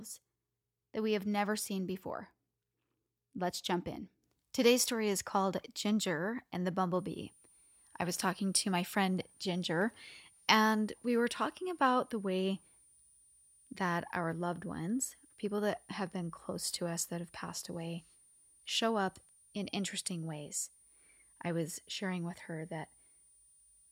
that we have never seen before. Let's jump in. Today's story is called Ginger and the Bumblebee. I was talking to my friend Ginger, and we were talking about the way that our loved ones, people that have been close to us that have passed away, show up in interesting ways. I was sharing with her that